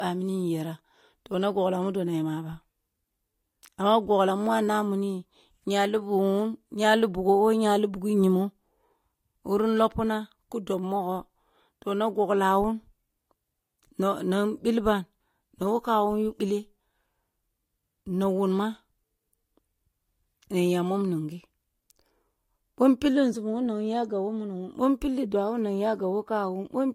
baini nyera toh na goglah mu do yam aba, amma goglah mu a na wuni nyali bugu won, nyali bugo who nyali bugi nyimo wurin loppina dob mogoh toh na goglah wun na na mbilban na who kaguwun yu bileh na wun ma, na nya mom nungeh boh mpili nzumuwun na nya gab who kaggo, boh